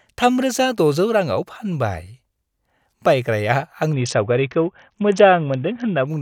3600 रांआव फानबाय। बायग्राया आंनि सावगारिखौ मोजां मोन्दों होन्ना